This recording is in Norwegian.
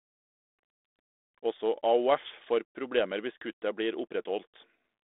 Også AOF får problemer hvis kuttet blir opprettholdt.